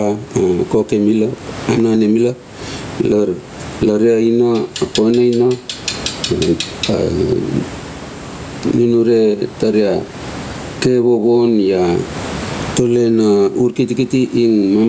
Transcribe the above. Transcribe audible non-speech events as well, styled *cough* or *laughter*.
a koke. mila a name mila *noise* lar lare aina a kona aina a kona ina itar nunure tar ia ke vovon ia tole na urkiti kiti ing mama